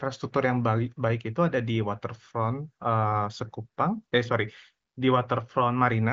infrastruktur yang baik, baik itu ada di Waterfront eh, Sekupang. Eh sorry, di Waterfront Marina